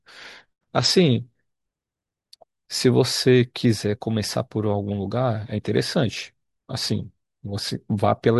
Assim, se você quiser começar por algum lugar, é interessante. Assim, você vá pela